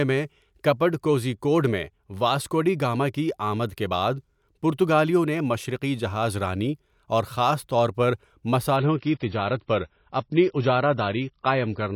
میں کپڈ کوژی کوڈ میں Vasco da Gama کی آمد کے بعد، پرتگالیوں نے مشرقی جہاز رانی اور خاص طور پر مصالحوں کی تجارت پر اپنی اجارہ داری قائم کرنا